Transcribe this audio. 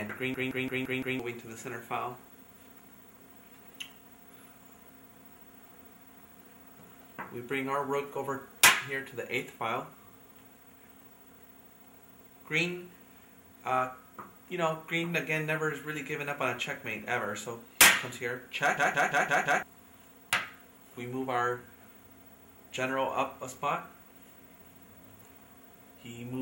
again, green moving to the center file. We bring our rook over here to the eighth file. Green, uh, you know, green again never is really given up on a checkmate ever, so comes here, check. We move our general up a spot. He